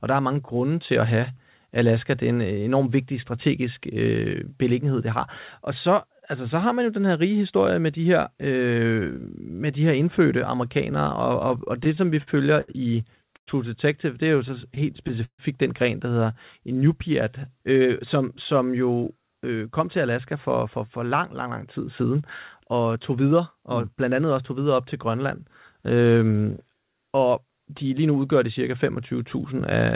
og der er mange grunde til at have Alaska. Det er en øh, enormt vigtig strategisk øh, beliggenhed, det har. Og så, altså, så har man jo den her rige historie med de her, øh, med de her indfødte amerikanere, og, og, og det, som vi følger i True Detective, det er jo så helt specifikt den gren, der hedder Inupiat, øh, som, som jo øh, kom til Alaska for, for, for lang, lang, lang tid siden, og tog videre, og mm. blandt andet også tog videre op til Grønland. Øh, og de lige nu udgør det cirka 25.000 af,